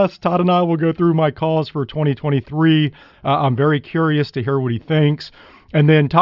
Todd and I will go through my calls for 2023. Uh, I'm very curious to hear what he thinks. And then Todd